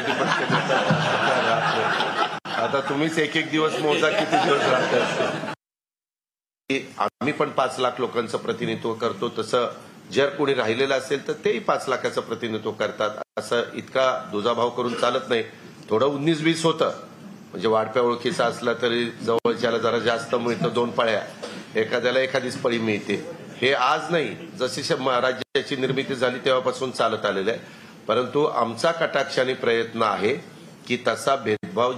पक्ष आता तुम्हीच एक एक दिवस मोजा किती दिवस राहत आम्ही पण पाच लाख लोकांचं प्रतिनिधित्व करतो तसं जर कोणी राहिलेलं असेल तर तेही पाच लाखाचं प्रतिनिधित्व करतात असं इतका दुजाभाव करून चालत नाही थोडं उन्नीस वीस होतं म्हणजे वाढप्या ओळखीचा असला तरी जवळच्याला जरा जास्त मिळतं दोन पाळ्या एखाद्याला एखादीच पळी मिळते हे आज नाही जशी राज्याची निर्मिती झाली तेव्हापासून चालत आलेलं आहे परंतु आमचा कटाक्षाने प्रयत्न आहे की तसा भेदभाव